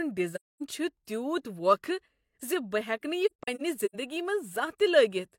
ہنٛد ڈیزاین چھ تیوٗت ووکھٕ ز بہٕ ہیکہٕ نہٕ یہ پنٛنہ زندگی منٛز زانٛہہ تہ لٲگتھ۔